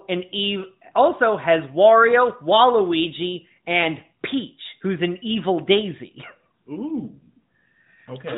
an Eve also has Wario, Waluigi, and Peach, who's an evil Daisy. Ooh. Okay. Oh,